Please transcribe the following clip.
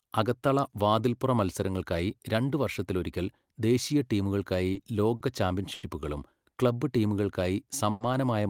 അകത്തള, വാതില്പ്പുറ മത്സരങ്ങൾക്കായി രണ്ട് വർഷത്തിലൊരിക്കൽ ദേശീയ ടീമുകൾക്കായി ലോക ചാമ്പ്യൻഷിപ്പുകളും ക്ലബ് ടീമുകൾക്കായി സമാനമായ